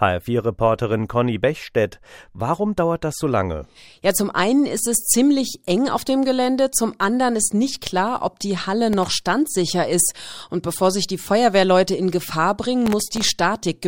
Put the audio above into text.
HR4-Reporterin Conny Bechstedt. Warum dauert das so lange? Ja, zum einen ist es ziemlich eng auf dem Gelände, zum anderen ist nicht klar, ob die Halle noch standsicher ist. Und bevor sich die Feuerwehrleute in Gefahr bringen, muss die Statik